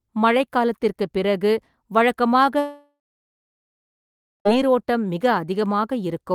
மழைக்காலத்திற்குப் பிறகு, வழக்கமாக நீர் ஓட்டம் மிக அதிகமாக இருக்கும்.